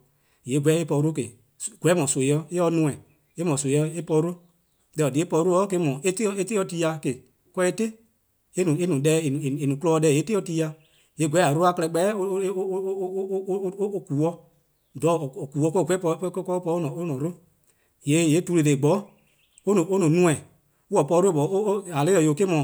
:yee' 'gweh eh po 'dle :ke 'gweh :mor nimi 'o eh :se neme, eh mor nimi 'o eh po. Deh :eh :korn-a dhih eh po-a eh 'dhu eh 'ti 'de tu+ ya :ke, 'de eh 'ti, eh no deh :eh no-a kpon-deh :yee' eh 'ti 'de ti ya, :yee' 'gweh-a 'dle-a klehkpeh or ku-dih, :dha :or ku-a 'de 'gweh-a po-dih eh-' 'dle. :yee' ti-a bele-gboor or no neme or-a po 'dle, :eh :korn dhih 'wee', eh 'dhu